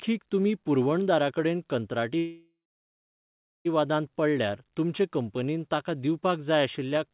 देखीक, तुमी पुरवणदाराकडेन कंत्राटी वादांत पडल्यार, तुमचे कंपनीन तांकां दिवपाक जाय आशिल्ल्या